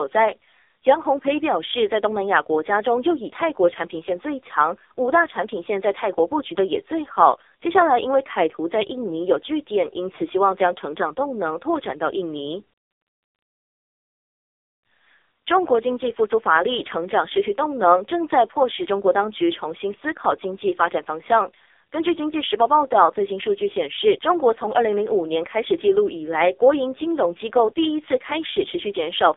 在。杨红培表示，在东南亚国家中，又以泰国产品线最强，五大产品线在泰国布局的也最好。接下来，因为凯图在印尼有据点，因此希望将成长动能拓展到印尼。中国经济复苏乏力，成长失去动能，正在迫使中国当局重新思考经济发展方向。根据经济时报报道，最新数据显示，中国从二零零五年开始记录以来，国营金融机构第一次开始持续减少